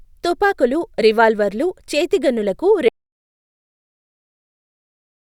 తుపాకులు, రివాల్వర్లు, చేతిగన్నులకు